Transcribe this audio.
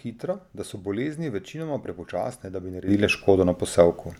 hitro, da so bolezni večinoma prepočasne, da bi naredile škodo na posevku.